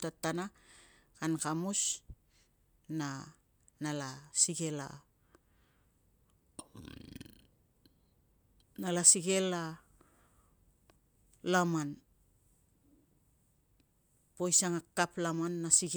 tatana kan kamus na nala sikei a nala sikel a laman posian a kap laman na sikei